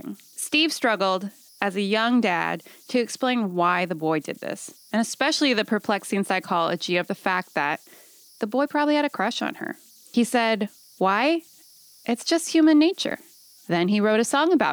Steve struggled as a young dad to explain why the boy did this, and especially the perplexing psychology of the fact that the boy probably had a crush on her. He said, Why? It's just human nature. Then he wrote a song about